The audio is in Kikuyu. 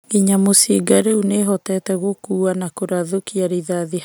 "Nginya mũcinga rĩu nĩhoteete gũkuua na kũrathũkia rithathi